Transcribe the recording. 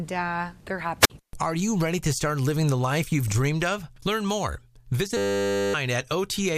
uh, they're happy. Are you ready to start living the life you've dreamed of? Learn more. Visit online at